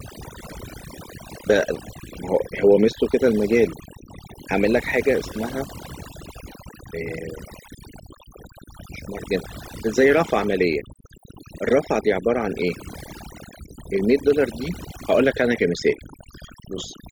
ده ما هو هو ميزته كده المجال عامل لك حاجه اسمها آه، مش مارجن زي رفع عمليه الرفع دي عباره عن ايه ال 100 دولار دي هقول لك انا كمثال بص